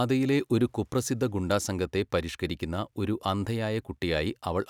ദാദയിലെ ഒരു കുപ്രസിദ്ധ ഗുണ്ടാസംഘത്തെ പരിഷ്ക്കരിക്കുന്ന ഒരു അന്ധയായ കുട്ടിയായി അവൾ